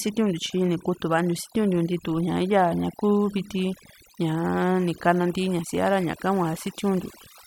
sitiuntiu tyi nikutuvantiu sitiuntiu ntítuña ñá yaa ña´kú viti ñaa ni kanantii ña siáa ra ñaka hua sitiuntiu